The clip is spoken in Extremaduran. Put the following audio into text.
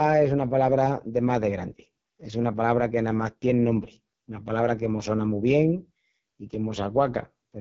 pas es una palabra de más de grandi, es una palabra que namás tien nombri, una palabra que mos sona mu bien i que mos aquaca peru